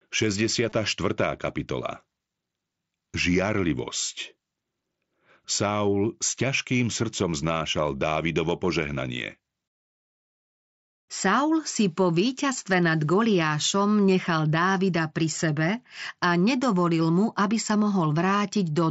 64. kapitola Žiarlivosť Saul s ťažkým srdcom znášal Dávidovo požehnanie. Saul si po víťazstve nad Goliášom nechal Dávida pri sebe a nedovolil mu, aby sa mohol vrátiť do